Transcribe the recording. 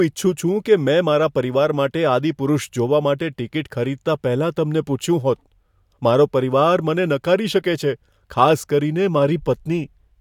ઈચ્છું છું કે મેં મારા પરિવાર માટે "આદિપુરુષ" જોવા માટે ટિકિટ ખરીદતા પહેલાં તમને પૂછ્યું હોત. મારો પરિવાર મને નકારી શકે છે, ખાસ કરીને મારી પત્ની.